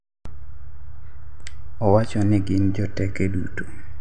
Owacho ni gin joteke duto.